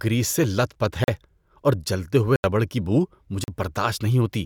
Grease سے لت پت ہے اور جلتے ہوئے ربڑ کی بو مجھے برداشت نہیں ہوتی۔